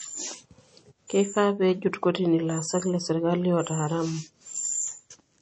Keifaa pee ejut kotini ilaasak lesirkali oota haramu.